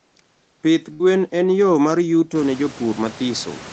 pith gwen en yoo mar yuto ne jopur mathiso